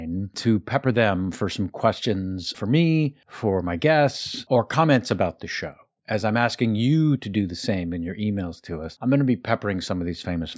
mine to pepper them for some questions for me, for my guests, or comments about the show as I'm asking you to do the same in your emails to us, I'm going to be peppering some of these famous